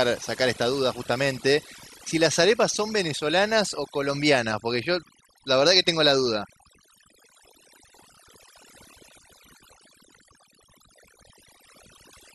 sacar esta duda justamente, si las arepas son venezolanas o colombianas, porque yo la verdad que tengo la duda.